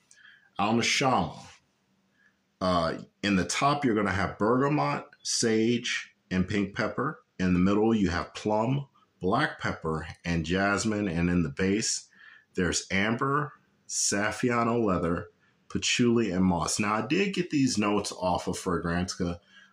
Al Nashama. Uh, in the top, you're going to have bergamot, sage, and pink pepper. In the middle, you have plum, black pepper, and jasmine. And in the base, there's amber, saffiano leather, patchouli, and moss. Now, I did get these notes off of Fragrantica.